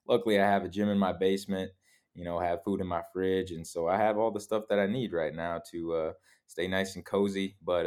Luckily, I have a gym in my basement, you know, have food in my fridge. And so I have all the stuff that I need right now to, uh, stay nice and cozy. But